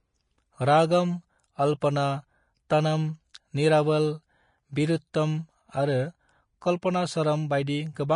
रागम, अल्पना, तनम, निरावल, विरुत्तम आरो कल्पनास्वरम बायदि गोबां